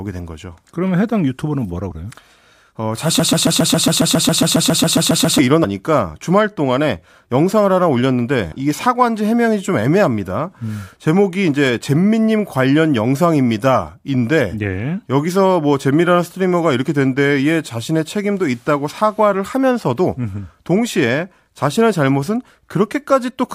된 거죠. 그러면 해당 유튜버는 뭐라고 그래요? 어, 자신에 일어나니까 주말 동안에 영상을 하나 올렸는데 이게 사과인지 해명인지 좀 애매합니다. 음. 제목이 이제 잼미님 관련 영상입니다.인데 네. 여기서 뭐 잼미라는 스트리머가 이렇게 된데얘 자신의 책임도 있다고 사과를 하면서도 음흠. 동시에 자신의 잘못은 그렇게까지 또